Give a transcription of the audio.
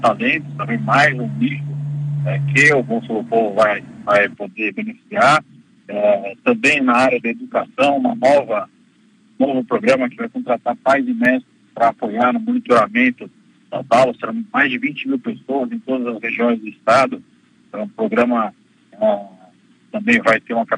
Talento, também mais um nicho é, que o Bolsa do Povo vai, vai poder beneficiar. É, também na área da educação, uma nova novo programa que vai contratar pais e mestres para tá apoiar no monitoramento da aulas. Serão mais de 20 mil pessoas em todas as regiões do estado. Então, o programa ah, também vai ter uma